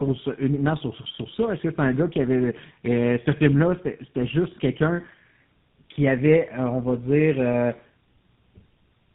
repose uniquement sur, sur, ça? Est-ce que c'est un gars qui avait... Euh, ce film-là, c'était, c'était juste quelqu'un qui avait, euh, on va dire... Euh,